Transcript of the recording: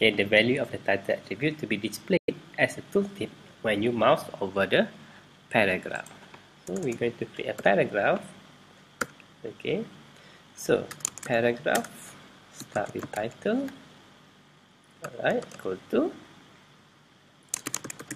Okay, the value of the title attribute to be displayed as a tooltip when you mouse over the paragraph. So we're going to create a paragraph. Okay, so paragraph start with title. Alright, go to